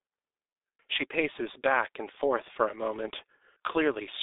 She paces back and forth for a moment, clearly